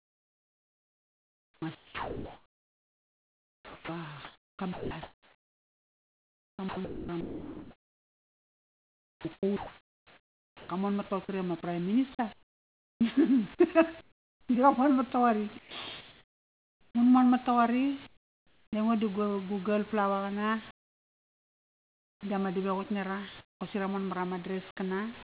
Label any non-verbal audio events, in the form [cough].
ma shoe. Qopki qa, qa bilas. Qa mon marama coat. Qa monmat toqor kri i ama prime minister [laughs] di qa monmat toqori un monmat toqori. aingo di gu girl flower qana, di ama davequtk nara. Qosi ramonmat ama dress kana.